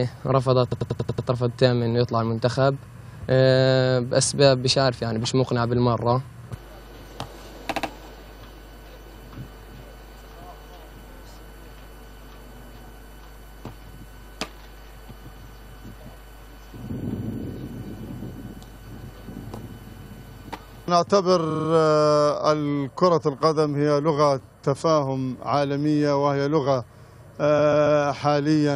رفضت رفض تام انه يطلع المنتخب آه، باسباب مش عارف يعني مش مقنعه بالمره نعتبر آه، كرة القدم هي لغة تفاهم عالمية وهي لغة حاليا